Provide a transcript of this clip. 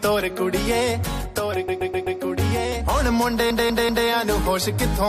ਤੋਰ ਕੁੜੀਏ ਤੋਰ ਕੁੜੀਏ ਹੁਣ ਮੁੰਡਿਆਂ ਨੂੰ ਹੋਸ਼ ਕਿੱਥੋਂ